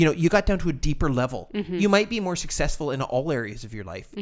know, you got down to a deeper level, mm-hmm. you might be more successful in all areas of your life mm-hmm.